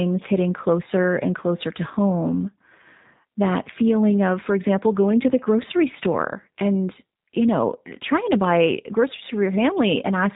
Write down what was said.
things hitting closer and closer to home, that feeling of, for example, going to the grocery store and, you know, trying to buy groceries for your family and